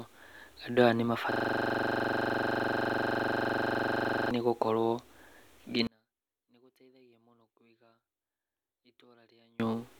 andũ aya nĩ mabatarĩtio nĩ gũkorwo, ngina nĩgũteithagia kũiga itũra rianyu